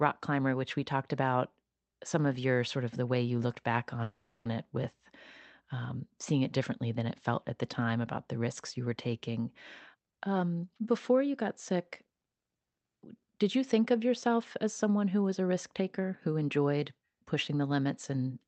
rock climber, which we talked about some of your sort of the way you looked back on it with um, seeing it differently than it felt at the time about the risks you were taking. Um, before you got sick, did you think of yourself as someone who was a risk taker, who enjoyed pushing the limits and,